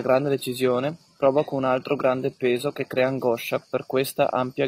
grande decisione provoca un altro grande peso che crea angoscia per questa ampia